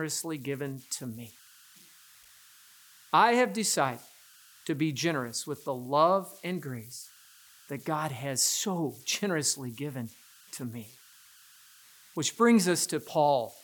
generously given to me. I have decided to be generous with the love and grace that God has so generously given to me. Which brings us to Paul.